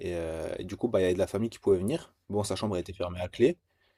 et, euh, et du coup bah, il y avait de la famille qui pouvait venir. Bon, sa chambre a été fermée à clé,